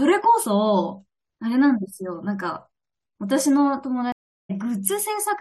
れこそ、あれなんですよ。なんか、私の友達グッズ制作